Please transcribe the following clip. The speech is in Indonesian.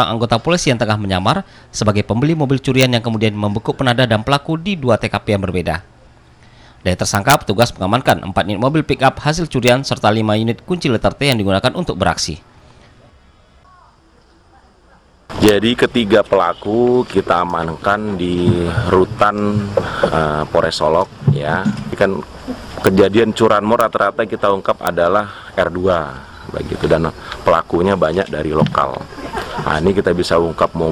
anggota polisi yang tengah menyamar sebagai pembeli mobil curian yang kemudian membekuk penada dan pelaku di dua TKP yang berbeda. Dari tersangka, petugas mengamankan 4 unit mobil pick-up hasil curian serta 5 unit kunci letter T yang digunakan untuk beraksi. Jadi ketiga pelaku kita amankan di rutan uh, eh, Polres Solok ya. Ini kan kejadian curanmor rata-rata kita ungkap adalah R2 begitu dan pelakunya banyak dari lokal. Nah, ini kita bisa ungkap